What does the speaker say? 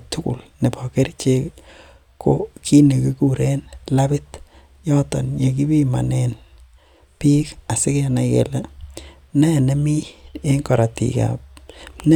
agetuguk nebo kerichek ii ko kiit nekiguren labit, yoton ko yekibimonen biik asikenai kele ne miondo